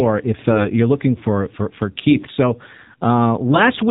for if uh, you're looking for for, for Keith. So uh, last week,